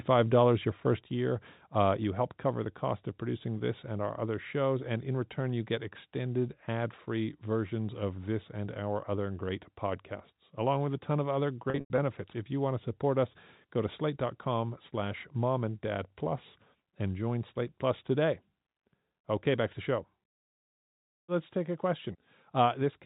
$35 your first year. Uh, you help cover the cost of producing this and our other shows, and in return, you get extended ad free versions of this and our other great podcasts, along with a ton of other great benefits. If you want to support us, go to slate.com slash mom and dad plus and join Slate Plus today. Okay, back to the show. Let's take a question. Uh, this